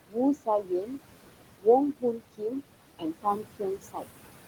Wu Tsai Yen Wong Hung Khim and Tan Keong Saik